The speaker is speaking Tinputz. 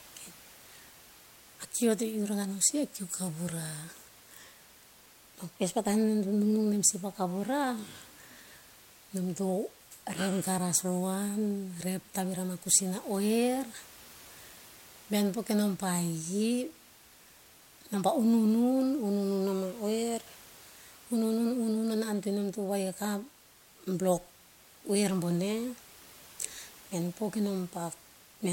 A kiu eo to iu rakah no sih a kiu kavura. A pespra tah e nom to nungnung nem sih pa kavura, nom to rep garas vovoan rep tavir ama kosin na uer, bihaen po kenom pa hihip. Nom pa ununun, ununun ama uer. Ununun ununun na antoen nom to vahik a block uer boneh. Behaen po kenom pa- behaen